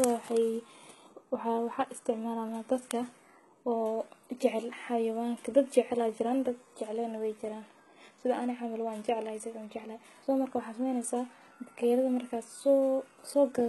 waxay u waxay isticmaalaa dadka oo jeclaha yawaankii dad jeclaan jiraan dad jeclaan way jiraan siday anigo caamal waan jeclaan zaiid uu jeclaan. So markuu some naynaysa keydka markaad soo soo gad